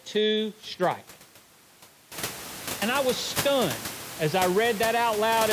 to strike. And I was stunned as I read that out loud